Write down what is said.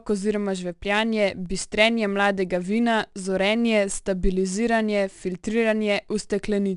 oziroma žvepljanje, bistrenje mladega vina, zorenje, stabiliziranje, filtriranje, ustekleničenje.